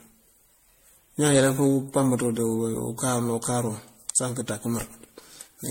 ñaan yëlan pëpambaţo dúu ukarú. Ná ukarú saŋ këţak mër. Me